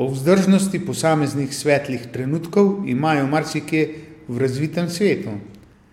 o vzdržnosti posameznih svetlih trenutkov imajo marsikje v razvitem svetu.